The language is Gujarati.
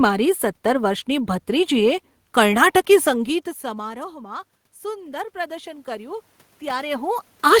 મારી સત્તર વર્ષની ભત્રીજીએ કર્ણાટકી સંગીત સમારોહમાં સુંદર પ્રદર્શન કર્યું ત્યારે હું